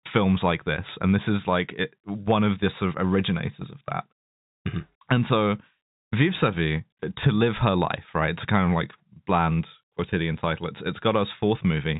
films like this, and this is like it, one of the sort of originators of that. Mm-hmm. And so, Vivre sa vie, to live her life, right? It's a kind of like bland quotidian title. It's it's Godard's fourth movie.